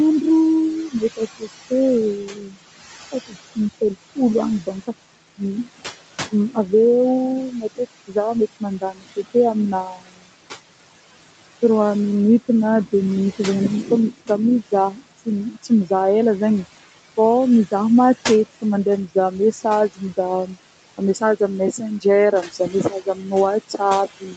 mety akeke tsy eky e in-telopolo agny donc ein avy eo matetiky zah mety mandany akeke amina sy trois minutes na deux minutes magnagno igny fogna isaky ny mizaha tsy tsy mizaha ela zany e fô mizaha matetiky mandeha mandeha mizaha message mizaha message amin'ny messenger, mizaha message amin'ny whatsapp,